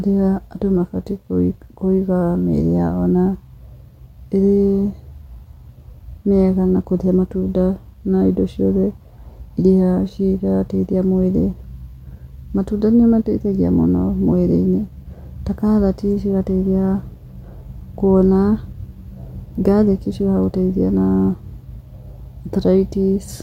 ũrĩa andũ mabatiĩ kũiga mĩrĩ yao na ĩrĩ mĩega na kũrĩa matunda na indo ciothe iria cirateithia mwĩrĩ. Matunda nĩ mateithagia mũno mwĩrĩ-inĩ, ta karati cigateithia kuona. Garlic cigagũteithia na arthritis